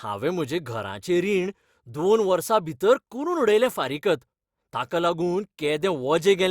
हांवें म्हजें घराचें रीण दोन वर्सां भितर करून उडयलें फारीकत, ताका लागून केदें वजें